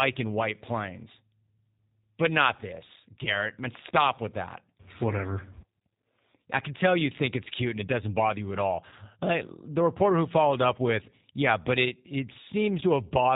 and White Plains, but not this, Gerrit. I Man, stop with that. Whatever. I can tell you think it's cute and it doesn't bother you at all. Uh, the reporter who followed up with, yeah, but it, it seems to have bothered